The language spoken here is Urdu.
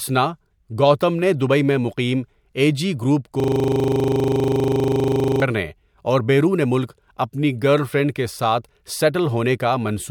اثنا، گوتم نے دبئی میں مقیم اے جی گروپ کو کرنے اور بیرون ملک اپنی گرل فرینڈ کے ساتھ سیٹل ہونے کا منصوبہ